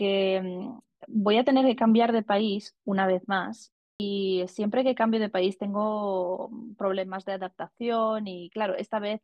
porque mm, voy a tener que cambiar de país una vez más y siempre que cambio de país tengo mm, problemas de adaptación y claro, esta vez